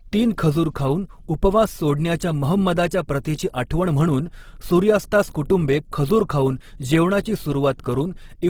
तीन खजूर खाऊन उपवास सोडण्याच्या महंमदाच्या प्रथेची आठवण म्हणून सूर्यास्तास कुटुंबे, खजूर खाऊन जेवणाची सुरुवात करून